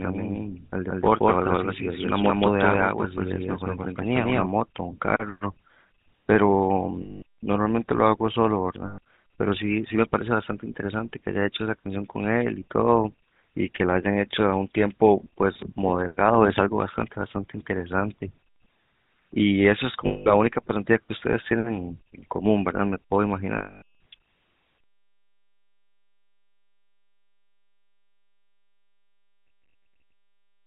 también al deporte o algo así. Si es una moto de agua, pues sí es mejor en compañía, una moto, un carro. pero mm, normalmente lo hago solo, ¿verdad? Pero sí, sí me parece bastante interesante que haya hecho esa canción con él y todo, y que la hayan hecho a un tiempo pues moderado, es algo bastante, bastante interesante. Y eso es como la única pasantía que ustedes tienen en común, ¿verdad? Me puedo imaginar.